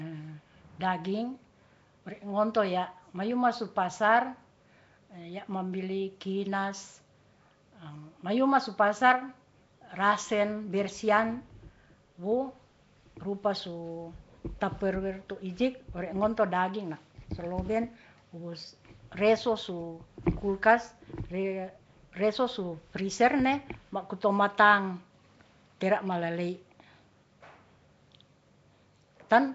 daging ore ngonto ya' mayuma su pasar ya' mambili kinas mayuma su pasar rasen bersian wu rupa su taperwer tu iject ore ngonto daging na soloben wus reso su kulkas reso su riserne makoto matang tera malalei. Tan